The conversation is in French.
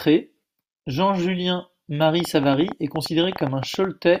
Vitré, Jean-Julien-Marie Savary est considéré comme un Choletais